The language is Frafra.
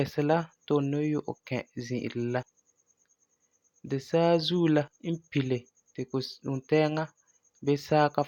la ti fu ni yu'ɛ kɛ zi'ire la, di saazuo la n pile ti kuse, wuntɛɛŋa bii saa ka